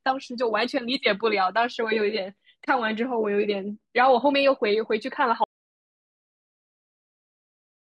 当时就完全理解不了。当时我有一点看完之后，我有一点，然后我后面又回回去看了好懂